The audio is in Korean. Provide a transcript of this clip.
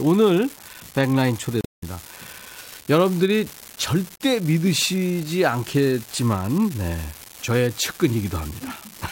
오늘 백라인 초대석입니다. 여러분들이 절대 믿으시지 않겠지만, 네. 저의 측근이기도 합니다.